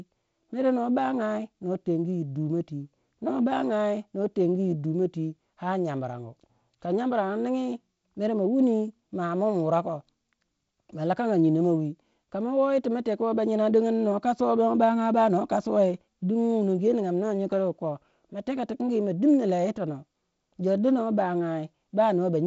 mere noh bengai no ten gu yir dumoh twi noh begai noh tengu yir dumoh twi har nyambrangu. Ka nyambrangu ningi mere ma wuni ma amin wurey koh ma lakanga nyinoh ma wi ka ma woi tu ma tekwei banyina digin noh kasuwei noh banga wei- ba noh basuwei digin wunoginyou ningam noh nyikirk koh ma teka tikingi ma dimna lei yi tonoh jor du no bengai ba no ba